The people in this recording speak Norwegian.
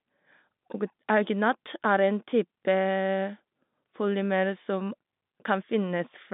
Og d alginat er en type polymer som kan finnes